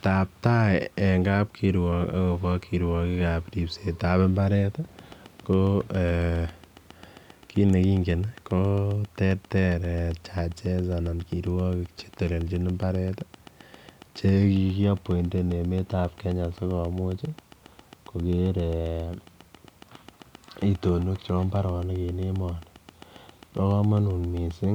ab tai e kapkirwok agobo ripsetab mbaret ko kit ne kingen ko terter judges anan kirwogik che telelchin mbaret che kigiappointen emet ab Kenya sikomuuch koger itonwek chebo mbarenik en emoni. Bo komonut